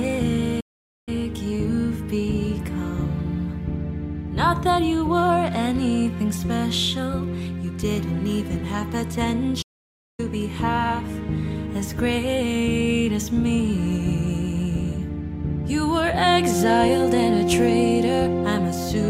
pathetic you've become. Not that you were anything special, you didn't even have potential to be half as great as me. You were exiled in a tree.